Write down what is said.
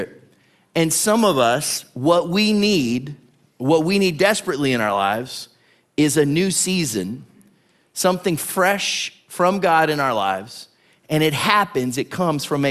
And some of us, what we need, what we need desperately in our lives, is a new season, something fresh from God in our lives, and it happens, it comes from a